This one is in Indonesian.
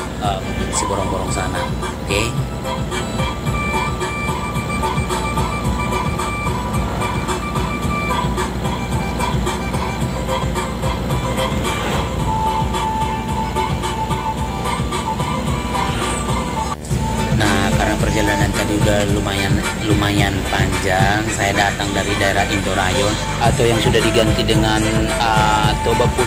uh, si borong-borong sana. Oke. Okay? perjalanan tadi udah lumayan lumayan panjang saya datang dari daerah Indorayon atau yang sudah diganti dengan uh, Toba Put